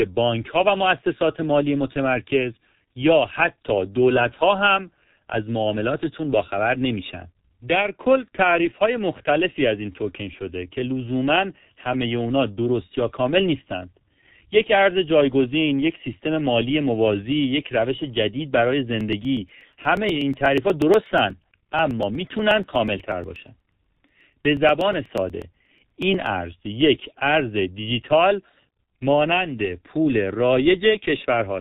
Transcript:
بانک ها و مؤسسات مالی متمرکز یا حتی دولت ها هم از معاملاتتون خبر نمیشن در کل تعریف های مختلفی از این توکن شده که لزوما همه اونا درست یا کامل نیستند یک ارز جایگزین، یک سیستم مالی موازی، یک روش جدید برای زندگی همه این تعریف ها درستن اما میتونن کامل تر باشن به زبان ساده این ارز یک ارز دیجیتال مانند پول رایج کشورهاست